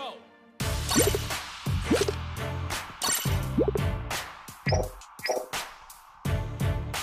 go.